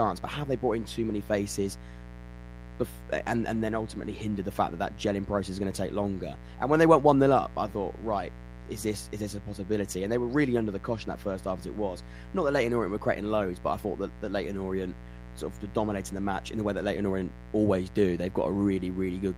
chance, but have they brought in too many faces? and and then ultimately hinder the fact that that gelling process is going to take longer. And when they went one nil up, I thought, right, is this is this a possibility? And they were really under the caution that first half as it was. Not that Leyton Orient were creating loads, but I thought that, that Leyton Orient sort of dominating the match in the way that Leyton Orient always do. They've got a really, really good,